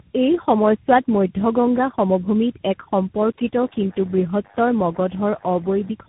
এই সময়ছোৱাত মধ্য গংগা সমভূমিত এক সম্পৰ্কিত কিন্তু বৃহত্তৰ মগধৰ অবৈদিক